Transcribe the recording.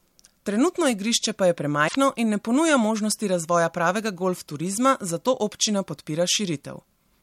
Trenutno igrišče pa je premajhno in ne ponuja možnosti razvoja pravega golf turizma, zato občina podpira širitev.